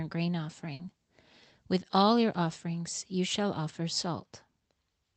grain offering. With all your offerings you shall offer salt.